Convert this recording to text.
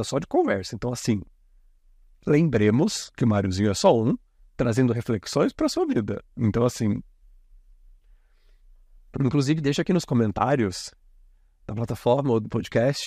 só de conversa. Então, assim, lembremos que o Máriozinho é só um, trazendo reflexões para sua vida. Então, assim. Inclusive, deixa aqui nos comentários da plataforma ou do podcast,